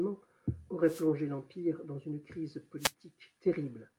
auraient plongé l'Empire dans une crise politique terrible.